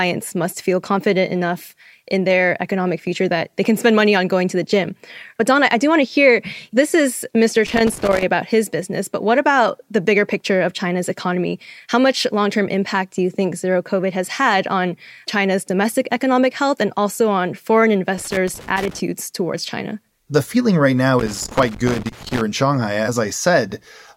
clients must feel confident enough in their economic future that they can spend money on going to the gym. But Donna, I do want to hear this is Mr. Chen's story about his business, but what about the bigger picture of China's economy? How much long term impact do you think zero COVID has had on China's domestic economic health and also on foreign investors' attitudes towards China? The feeling right now is quite good here in Shanghai. As I said,